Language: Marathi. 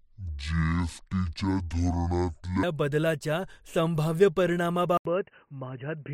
जी.एस.टी.च्या धोरणातल्या बदलाच्या संभाव्य परिणामाबाबत माझ्यात भीतीची भावना वाढतेय.